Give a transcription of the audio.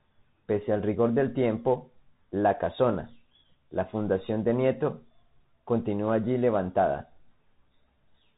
Pese al rigor del tiempo, la casona, la fundación de Nieto, continúa allí levantada.